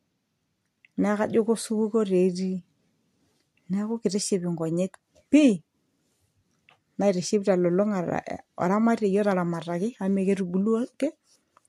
neeku kajo kosupuko taa etii neeku kitiship inkonyek pii naitiship telulung'ata oramatiei otaramataki amu mee ketubulua ake